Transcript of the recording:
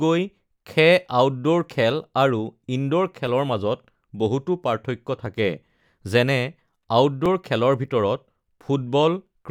গৈ খে আউটডোৰ খেল আৰু ইনডোৰ খেলৰ মাজত বহুতো পাৰ্থক্য থাকে, যেনে আউটডোৰ খেলৰ ভিতৰত ফুটবল,